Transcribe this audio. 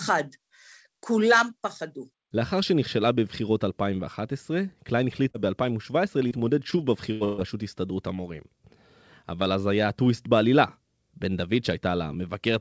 פחד. כולם פחדו. לאחר שנכשלה בבחירות 2011, קליין החליטה ב-2017 להתמודד שוב בבחירות לראשות הסתדרות המורים. אבל אז היה הטוויסט בעלילה. בן דוד, שהייתה לה המבקרת